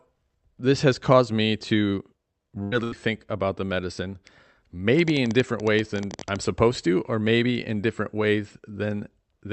this has caused me to really think about the medicine, maybe in different ways than I'm supposed to, or maybe in different ways than they